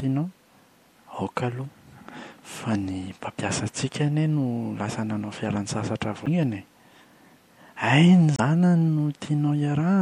olon-tianao? Aoka aloha, fa ny mpampiasantsika anie no lasa nanao fialan-tsasatra vao aingana e. Hay ny zanany no tianao hiarahana?